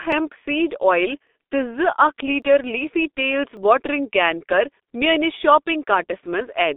Hemp seed oil تہٕ زٕ اکھ litre leafy tails watering can کَر میٲنِس شاپنگ کارٹَس منٛز ایڈ۔